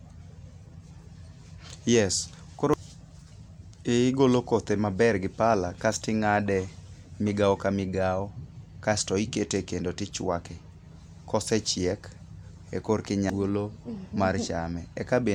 Yes. Koro iye ogolo kothe maber gi pala, kasto ing'ade migawo ka migawo kasto ikete e kendo tichwake. Kosechiek,e korki thuolo mar chame. Eka